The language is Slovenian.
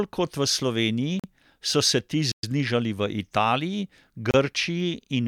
kot v Sloveniji so se ti znižali v Italiji, Grčiji in